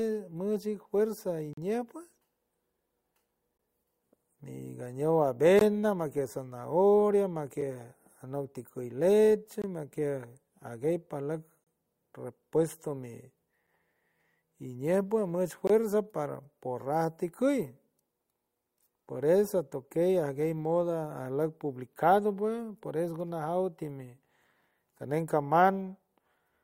mis music fuerza iñiej pue pigañow, avena makiek aguey zanahoria makiek nduj ti kuy leche makiek aguey palak repuesto mi guiñie pue amos fuerza para parrati cuy por eso tokey aguey moda alock publicado pue por eso naj now timi aneck caman